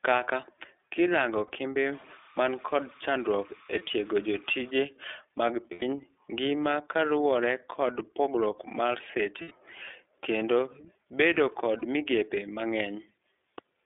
Kaka, kirango kembe man kod chandruok etiego jotije mag piny ngima kaluwore kod pogruok mar seche. kendo bedo kod migepe mang'eny.